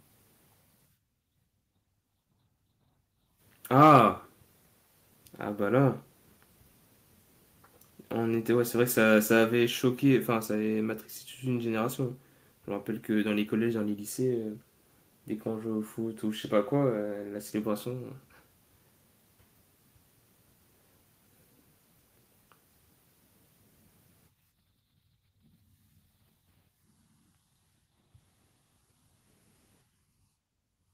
Ah Ah bah là On était, ouais, c'est vrai que ça, ça avait choqué, enfin, ça avait matrixé toute une génération. Je me rappelle que dans les collèges, dans les lycées, euh, dès qu'on jouait au foot ou je sais pas quoi, euh, la célébration. euh,